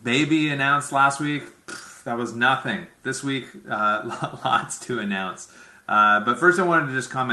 Baby announced last week. Pff, that was nothing. This week, uh, lots to announce. Uh, but first, I wanted to just comment